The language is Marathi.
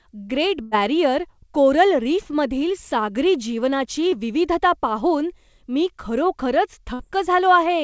ग्रेट बॅरिअर कोरल रीफमधील सागरी जीवनाची विविधता पाहून मी खरोखरच थक्क झालो आहे.